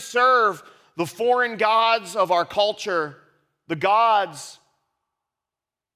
serve the foreign gods of our culture, the gods